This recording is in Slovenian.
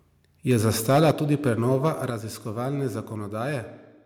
Je zastala tudi prenova raziskovalne zakonodaje?